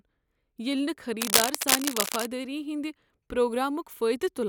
ییٚلہ نہٕ خریٖدار سانہ وفادٲری ہنٛد پروگرامُک فٲیدٕ